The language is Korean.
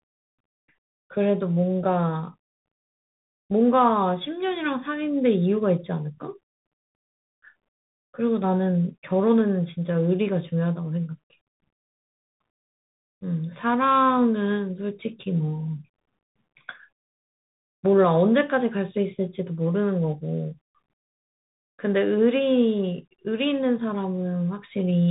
그래도 뭔가, 뭔가 10년이랑 사귄 데 이유가 있지 않을까? 그리고 나는 결혼은 진짜 의리가 중요하다고 생각해. 음, 사랑은 솔직히 뭐, 몰라. 언제까지 갈 수 있을지도 모르는 거고. 근데 의리, 의리 있는 사람은 확실히